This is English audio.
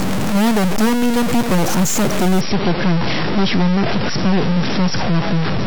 more than two million people are set to receive the grant which will not expire in the first quarter